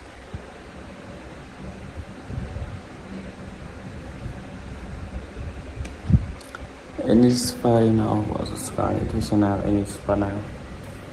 any spinal sky additional any spinal